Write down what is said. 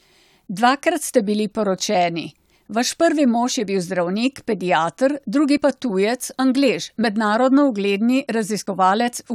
Dvakrat ste bili poročeni, vaš prvi mož je bil zdravnik, pediater, drugi pa tujec, Anglež, mednarodno ugledni raziskovalec